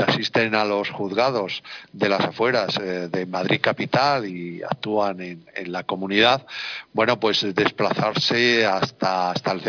asisten a los juzgados de las afueras eh, de Madrid capital y actúan en, en, la comunidad, bueno, pues desplazarse hasta, hasta el